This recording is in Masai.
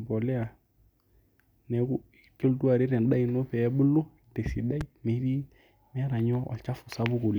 emboleya neeku kelotu aret edaa ino pebulu tesidai meeta ninye olchafu sapuk